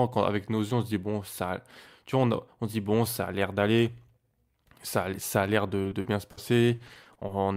quand avec nos yeux, on se dit bon, ça, tu vois, on, on dit bon, ça a l'air d'aller ça, ça a l'air de, bien se passer. En,